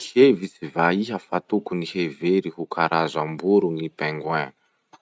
Mihevitsy va iha fa tokony hevery ho karazam-boro ny pinguoins?